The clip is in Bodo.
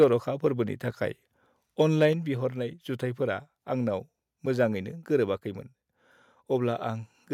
जर'खा फोरबोनि थाखाय अनलाइन बिहरनाय जुथाइफोरा आंनाव मोजाङैनो गोरोबाखैमोन, अब्ला आं